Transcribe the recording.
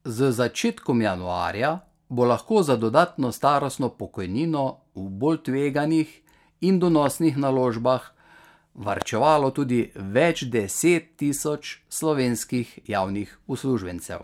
Z začetkom januarja bo lahko za dodatno starostno pokojnino v bolj tveganih in donosnih naložbah varčevalo tudi več deset tisoč slovenskih javnih uslužbencev.